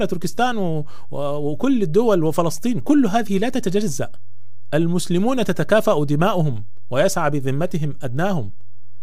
تركستان و... و... وكل الدول وفلسطين كل هذه لا تتجزأ المسلمون تتكافأ دماؤهم ويسعى بذمتهم أدناهم